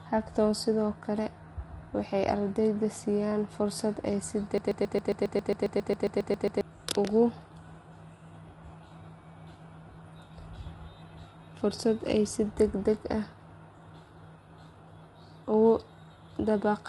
Hackthons sidoo kale waxay ardayda siiyaan fursad ay si ugu